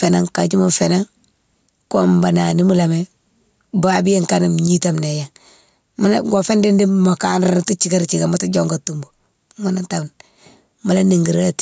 fénan, kadjima fénan, come banalimalé babiyone kane gnitame néyan mola gofé didine mo kanré té thiké thiké ti diongou an toumbou ghounnou té, mola nikiri